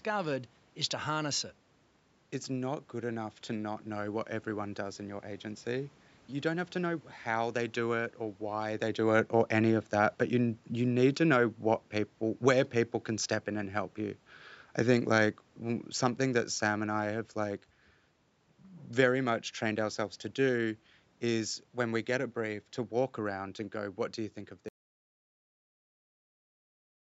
discovered, is to harness it. It's not good enough to not know what everyone does in your agency. You don't have to know how they do it or why they do it or any of that, but you you need to know what people where people can step in and help you. I think like something that Sam and I have like very much trained ourselves to do is when we get a brief to walk around and go, What do you think of